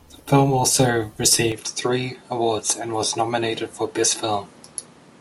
The film also received three awards and was nominated for "Best Film".